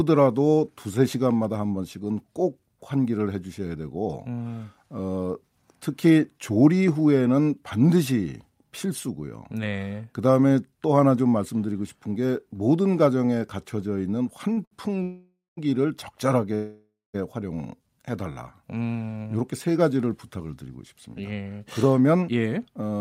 나쁘더라도 두세 시간마다 한 번씩은 꼭 환기를 해주셔야 되고 음. 어, 특히 조리 후에는 반드시 필수고요. 네. 그 다음에 또 하나 좀 말씀드리고 싶은 게 모든 가정에 갖춰져 있는 환풍기를 적절하게 활용. 해달라. 음. 이렇게 세 가지를 부탁을 드리고 싶습니다. 예. 그러면 예. 어,